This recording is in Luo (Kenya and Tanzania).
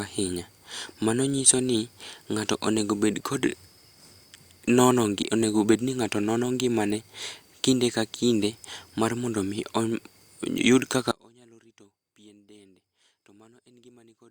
ahinya. Mano nyiso ni ng'ato onego bed ni ng'ato nono ngimane kinde ka kinde mar mondo omi oyud kaka